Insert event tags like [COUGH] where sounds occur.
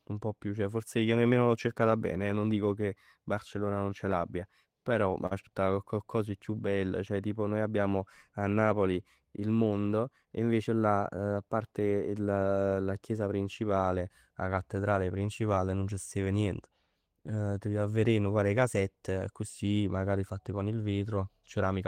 Un pò più. Ceh io forse nemmeno l'ho cercata bene eh. Non dico che Barcellona non ce l'abbia. Però m'aspettav cocch'cos 'e chiù bell. Ceh noi vediamo a Napoli il mondo e invece là a parte la chiesa principale, la cattedrale principale, nun c' stev nient. [HESITATION] T' jiv a verè nu par 'e casette accussì, magari fatte con il vetro, cercamica